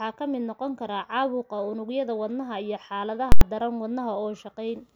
waxaa ka mid noqon kara caabuqa unugyada wadnaha iyo xaaladaha daran, wadnaha oo shaqayn.